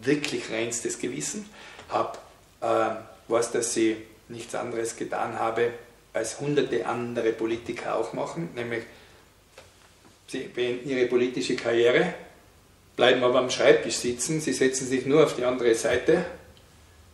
wirklich reinstes Gewissen, habe äh, was, dass ich nichts anderes getan habe, als hunderte andere Politiker auch machen, nämlich sie beenden ihre politische Karriere bleiben aber am Schreibtisch sitzen, sie setzen sich nur auf die andere Seite